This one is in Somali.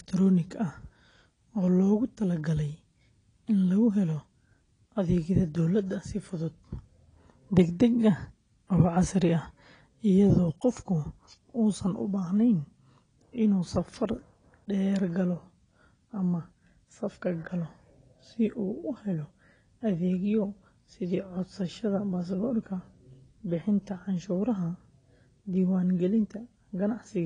elektaroonik ah oo loogu talagalay in lagu helo adeegyada dowladda si fudud, degdeg ah, oo casri ah iyadoo qofku uusan u baahnayn inuu safar dheer galo ama safka galo si uu u helo adeegyo sida codsashada baasaboorka, bixinta canshuuraha, diiwaangelinta ganacsiga,